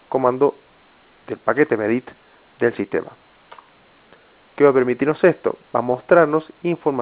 comando del paquete medit del sistema. ¿Qué va a permitirnos esto? Va a mostrarnos información